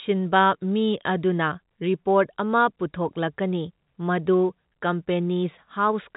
ꯌꯦꯡꯁꯤꯟꯕ ꯃꯤ ꯑꯗꯨꯅ ꯔꯤꯄꯣꯔꯠ ꯑꯃ ꯄꯨꯊꯣꯛꯂꯛꯀꯅꯤ, ꯃꯗꯨ ꯀꯝꯄꯦꯅꯤꯁ ꯍꯥꯎꯁꯀ